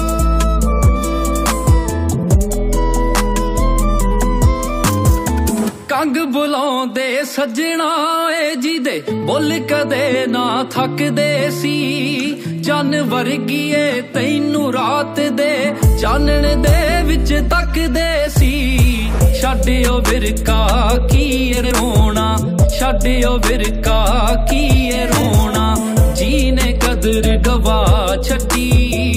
ਰੰਗ ਬੁਲਾਉਂਦੇ ਸੱਜਣਾ ਏ ਜਿਹਦੇ ਬੁੱਲ ਕਦੇ ਨਾ ਥੱਕਦੇ ਸੀ ਚੰਨ ਵਰਗੀਏ ਤੈਨੂੰ ਰਾਤ ਦੇ ਚਾਨਣ ਦੇ ਵਿੱਚ ਤੱਕਦੇ ਸੀ ਛੱਡਿਓ ਵਿਰਕਾ ਕੀ ਏ ਰੋਣਾ ਛੱਡਿਓ ਵਿਰਕਾ ਕੀ ਏ ਰੋਣਾ ਜੀਨੇ ਕਦਰ ਗਵਾ ਛੱਡੀ